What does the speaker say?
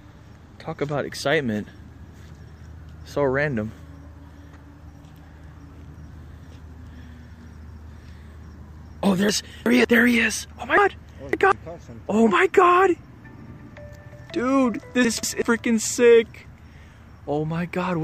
Talk about excitement. So random. Oh, there he is. There he is. Oh my God. Oh, oh my God. Dude, this is freaking sick. Oh my God, what